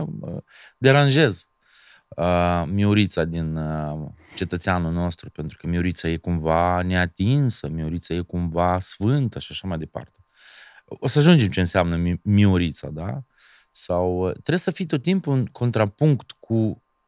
Deranjez uh, Miurița din uh, cetățeanul nostru, pentru că Miurița e cumva neatinsă, Miurița e cumva sfântă și așa mai departe. O să ajungem ce înseamnă mi- Miurița, da? Sau uh, trebuie să fii tot timpul în contrapunct cu,